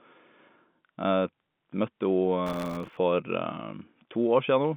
Møtte hun for to år sia nå.